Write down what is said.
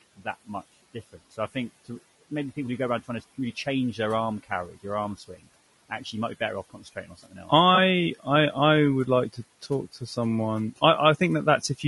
that much difference. So I think to, maybe people who go around trying to really change their arm carriage or arm swing actually might be better off concentrating on something else. I I, I would like to talk to someone. I, I think that that's if